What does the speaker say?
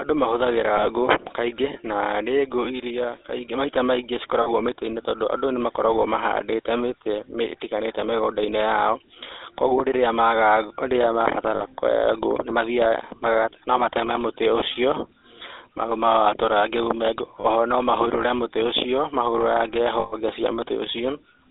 andũ mahũthagĩra ngũ kaingĩ na nĩ ngũ iria kaingĩ, maita maingĩ cikoragwo mĩtwe-inĩ tondũ andũ nĩ makoragwo mahandĩte mĩtĩ ĩtiganĩte mĩgũndaine yao kwoguo rĩrĩa mabatara ngũ nĩ mathiaga, no mateme mũtĩ ũcio ma watũrange ume ngũ, oho no mahũrũre mũtĩ ũcio, mahũrũrange honge cia mũtĩ ũcio na